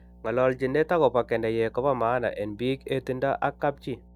Ngolochinet agobo keneyeek kobo maana en biik hetindo ak kapchi.